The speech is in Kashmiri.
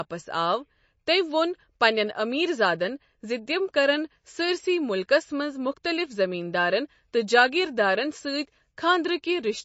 واپس آو، تٔمۍ ووٚن پنٛنٮ۪ن أمیٖر زادن ز تِم کٔرِن سٲرسٕے ملکس منٛز مُختٔلِف زٔمیٖندارن تہٕ جٲکگیٖر دارن سٕتۍ خانٛدرٕکۍ رِشتہٕ